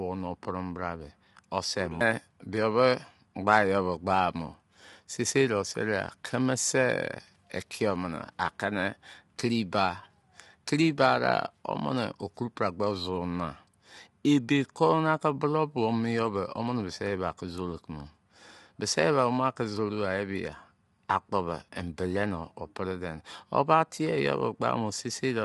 no pre mene bra ke o se me bio gba yo ke gba o sei sei de seriai keme se ikio mene a kene tiri ba tiri ba da omene oku bra kpo susu na ebe kon na ke bolou bo mene yo be omene ba mise iye bo ba zoro a ebi ya akop be embele no o pre de o ba te yo ke gba mo seisei de